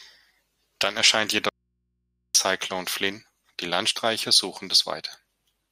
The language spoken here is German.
Dann erscheint jedoch Cyclone Flynn, und die Landstreicher suchen das Weite.